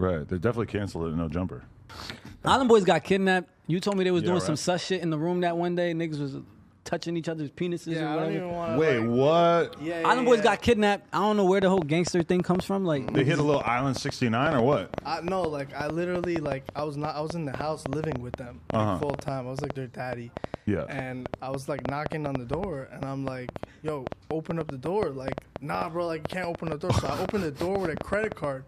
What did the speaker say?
Right, they definitely canceled it. No Jumper. Island Boys got kidnapped. You told me they was yeah, doing right. some sus shit in the room that one day. Niggas was touching each other's penises. Yeah, I don't even wanna, Wait, like, what? Yeah, yeah Island yeah, Boys got kidnapped. I don't know where the whole gangster thing comes from. Like they hit a little Island 69 or what? I, no, like I literally like I was not I was in the house living with them like, uh -huh. full time. I was like their daddy. Yeah. And I was like knocking on the door and I'm like, yo, open up the door. Like, nah, bro, like, you can't open the door. So I opened the door with a credit card.